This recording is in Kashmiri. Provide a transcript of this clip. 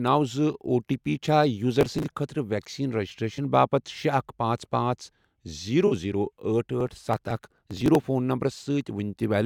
نوَ، زٕ، او ٹی پی چھا یوزر سٕنٛدۍ خٲطرٕ ویکسین رجسٹریشن باپتھ شے اکھ پانژھ پانژھ زیرٮو زیرو آٹھ آٹھ ستھ اکھ زیرو فون نمبرَس سۭتۍ وُنہِ تہِ ویلِڑ؟